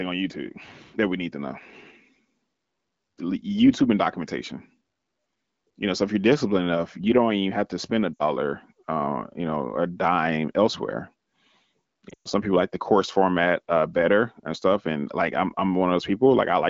on YouTube that we need to know. YouTube and documentation. You know, so if you're disciplined enough, you don't even have to spend a dollar, uh, you know, a dime elsewhere. You know, some people like the course format uh, better and stuff. And like, I'm, I'm one of those people, like, I like